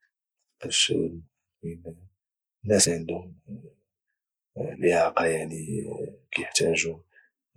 لحقاش المعاقين الناس اللي عندهم الاعاقه يعني كيحتاجوا